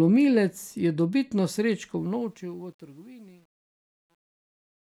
Vlomilec je dobitno srečko unovčil v trgovini, v katero je